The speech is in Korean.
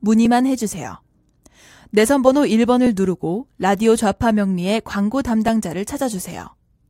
문의만 해주세요. 내선번호 1번을 누르고 라디오 좌파 명리의 광고 담당자를 찾아주세요.